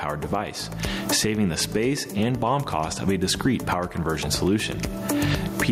powered device, saving the space and BOM cost of a discrete power conversion solution.